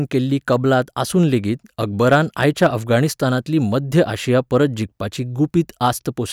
केल्ली कबलात आसून लेगीत अकबरान आयच्या अफगाणिस्तानांतली मध्य आशिया परत जिखपाची गुपीत आस्त पोसली.